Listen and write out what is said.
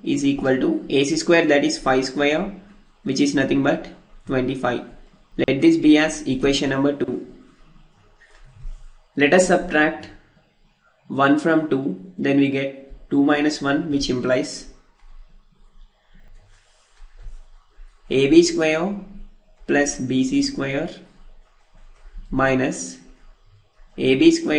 is equal to ac square that is 5 square which is nothing but 25 let this be as equation number 2 let us subtract 1 from 2 then we get 2 minus 1 which implies ab square plus bc square minus ab square